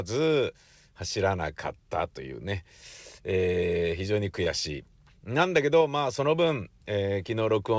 ず走らなかったというね。えー、非常に悔しい。なんだけど、まあその分、えー、昨日録